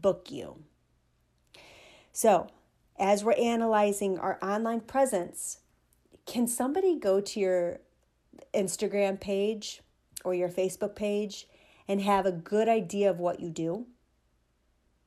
book you. So, as we're analyzing our online presence, can somebody go to your Instagram page or your Facebook page and have a good idea of what you do.